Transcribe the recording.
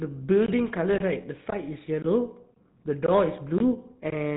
the building color right the side is yellow and the door is blue and